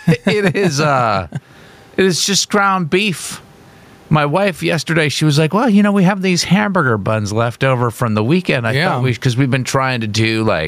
it is uh it is just ground beef. My wife yesterday, she was like, "Well, you know, we have these hamburger buns left over from the weekend. I yeah. thought we because we've been trying to do like